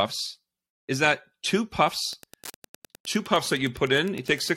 puffs, is that two puffs, two puffs that you put in, he takes six